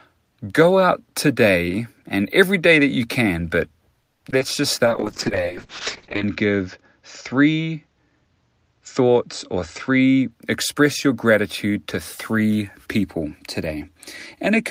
Go out today and every day that you can, but let's just start with today and give three thoughts or three, express your gratitude to three people today. And it can